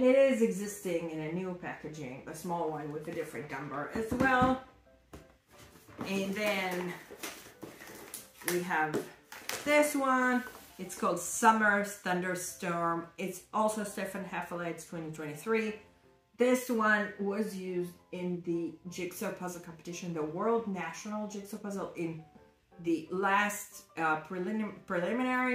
it is existing in a new packaging, the small one with a different number as well. And then we have this one. It's called Summer's Thunderstorm. It's also Stefan heffelitz 2023. This one was used in the jigsaw puzzle competition, the World National Jigsaw Puzzle in the last uh, prelim preliminary